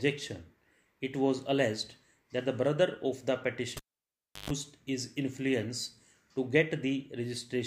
objection. It was alleged that the brother of the petitioner used his influence to get the registration